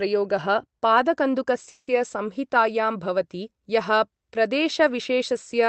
प्रयोगः पादकन्दुकस्य संहितायां भवति यः प्रदेशविशेषस्य